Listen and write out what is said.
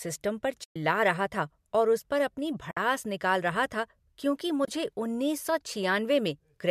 system पर चिल्ला रहा था और उस पर अपनी भड़ास निकाल रहा था क्योंकि मुझे उन्नीस सौ छियानवे में